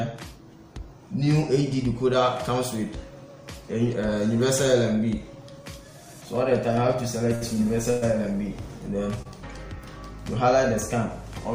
new AD decoder comes with a, a universal LMB So all the time you have to select universal LMB and then you highlight the scan